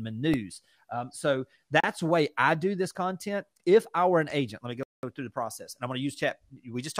Inman News. Um, so that's the way I do this content. If I were an agent, let me go through the process. And I'm going to use chat. We just